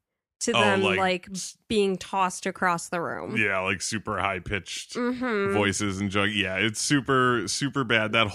to oh, them like, like, being tossed across the room. Yeah, like super high pitched mm-hmm. voices and junk. Yeah, it's super super bad. That